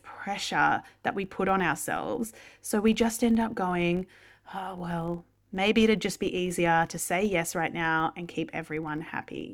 pressure that we put on ourselves. So we just end up going, oh, well, maybe it'd just be easier to say yes right now and keep everyone happy.